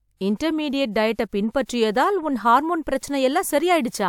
intermediate டயட்ட பின்பற்றியதால் உன் ஹார்மோன் பிரச்சன எல்லாம் சரியாய்டுச்சா...